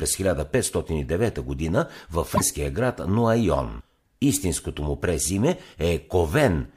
през 1509 г. във френския град Нуайон. Истинското му презиме е Ковен